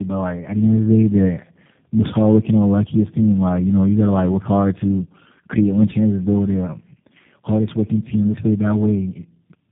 but like at the end of the day, the most hardworking or luckiest team. Like you know, you gotta like work hard to create your own chances, bro. The hardest working team. Let's put it that way.